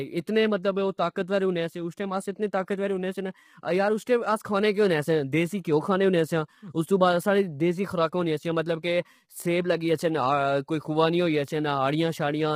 .اتنے مطلب او طاقت ور ہونے اس ٹئم آس اتنے طاقت ور ہونے سے نا اس ٹئم آس کھانے کہ ہونے سیا ,دیسی کیو کھانے سیا ,استو بعد ساڑیاں دیسی خوراکاں ہونیا سیا ,مطلب کہ سیب لگی گچھن ,حوبانیایوئی گچھن ,ہاڑیا شاڑیا